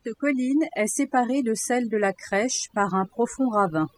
colline est séparée de celle de la Crèche par un profond ravin.